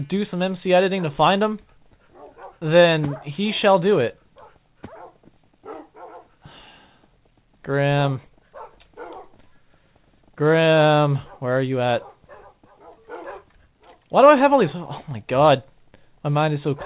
do some MC editing to find him, then he shall do it. Grim. Grim, where are you at? Why do I have all these? Oh my god. My mind is so